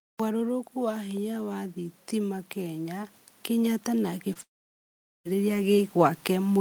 Ũgarũrũkũ wa hĩnya wa thĩtĩma Kenya' Kenyatta na kibaki mararĩrĩria kĩ gwake mucĩĩ?